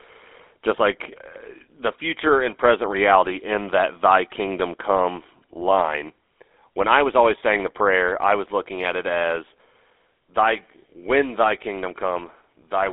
just like uh, the future and present reality in that thy kingdom come line when I was always saying the prayer, I was looking at it as thy when thy kingdom come, thy